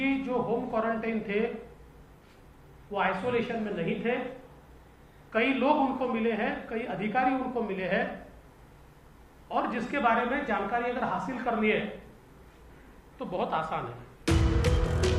जी जो home quarantine थे वो आइसोलेशन में नहीं थे कई लोग उनको मिले हैं कई अधिकारी उनको मिले हैं और जिसके बारे में जानकारी अगर हासिल करनी है तो बहुत आसान है